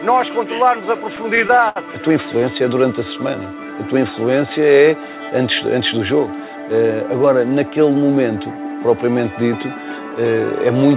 nós controlarmos a profundidade. A tua influência é durante a semana, a tua influência é antes, antes do jogo. Eh, agora, naquele momento, propriamente dito, eh, é muito